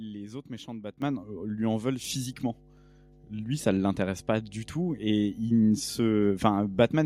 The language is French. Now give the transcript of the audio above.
les autres méchants de Batman euh, lui en veulent physiquement lui ça ne l'intéresse pas du tout et il se enfin Batman